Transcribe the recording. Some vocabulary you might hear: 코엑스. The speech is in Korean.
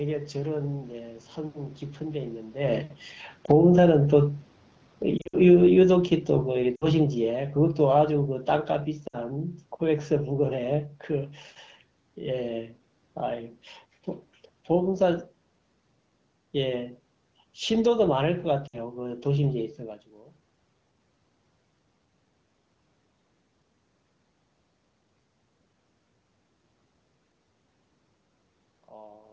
되게 절은 이제 산 깊은 데 있는데, 보문사는 또 유, 유, 유독히 또그 도심지에 그것도 아주 그 땅값 비싼 코엑스 부근에 그, 예, 아이, 보- 보문사 예. 신도도 많을 것 같아요. 그 도심지에 있어가지고. 어,